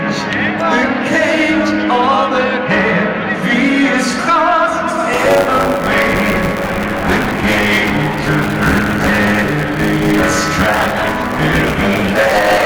heaven.